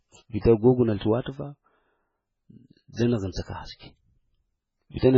vita gwaguna t wativa, da nəhentaka haske, vita